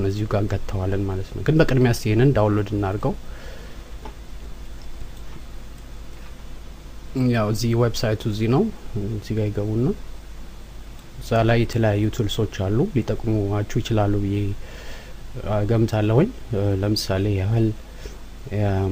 እዚሁ ጋር ገጥተዋለን ማለት ነው ግን በቅድሚያ ስ ይህንን ዳውንሎድ እናድርገው ያው እዚህ ዌብሳይቱ እዚህ ነው እዚህ ጋር ይገቡና እዛ ላይ የተለያዩ ቱልሶች አሉ ሊጠቅሙችሁ ይችላሉ ብዬ ገምታለሁኝ። ለምሳሌ ያህል